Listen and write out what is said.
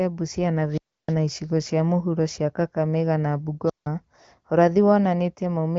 Busia na na icigo cia mũhuro cia Kakamega na Bungoma ũrathi wonanĩtie